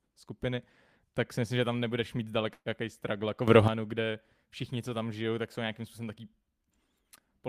skupiny, tak si myslím, že tam nebudeš mít daleka jaký struggle jako v Rohanu, kde všichni, co tam žijou, tak jsou nějakým způsobem taky